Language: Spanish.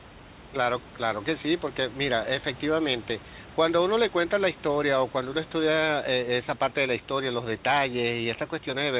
Claro, claro que sí, porque mira, efectivamente, cuando uno le cuenta la historia o cuando uno estudia eh, esa parte de la historia, los detalles y estas cuestiones de